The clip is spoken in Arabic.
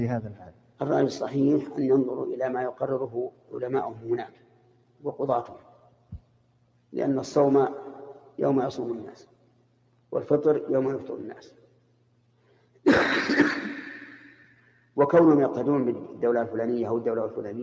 في هذا الحال الرأي الصحيح أن ينظروا إلى ما يقرره علماؤهم هناك وقضاتهم لأن الصوم يوم يصوم الناس والفطر يوم يفطر الناس وكونهم يقتدون بالدولة الفلانية أو الدولة الفلانية